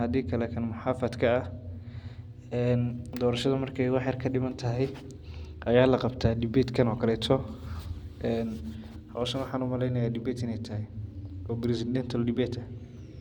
haddii kale kan muxaafadka ah een doorashada markii waxay ka dhiman tahay ayaa la qabtaa dhibeedkan oo kaleto een howshan waan umaleynaya debate ina tahay oo presidential debate ah.